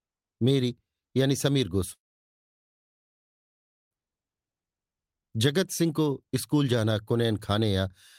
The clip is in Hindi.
मेरी यानी समीर गोस्वामी जगत सिंह को स्कूल जाना कुनैन खाने या